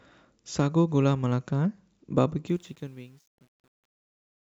Sago Gula Melaka Barbecue Chicken Wings and Kambing Soup